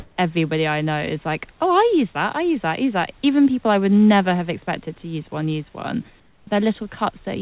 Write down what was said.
everybody I know is like oh I use that I use that I use that even people I would never have expected to use one use one they're little cups that